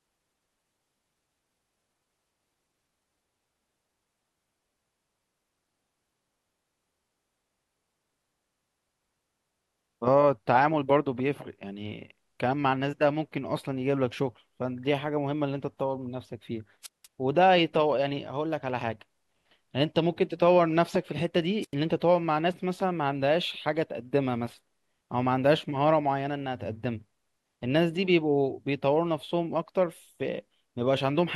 اه التعامل برضو بيفرق يعني كلام مع الناس ده ممكن اصلا يجيب لك شغل فدي حاجة مهمة اللي انت تطور من نفسك فيها وده يطور يعني هقول لك على حاجة يعني انت ممكن تطور نفسك في الحتة دي ان انت تقعد مع ناس مثلا ما عندهاش حاجة تقدمها مثلا او ما عندهاش مهارة معينة انها تقدمها الناس دي بيبقوا بيطوروا نفسهم اكتر في ما بيبقاش عندهم